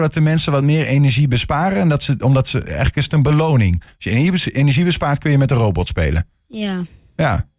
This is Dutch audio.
dat de mensen wat meer energie besparen? En dat ze, omdat ze eigenlijk is het een beloning. Als je energie bespaart, kun je met de robot spelen. Ja. Ja.